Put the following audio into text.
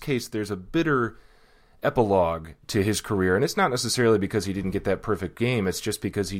case, there's a bitter epilogue to his career. And it's not necessarily because he didn't get that perfect game, it's just because he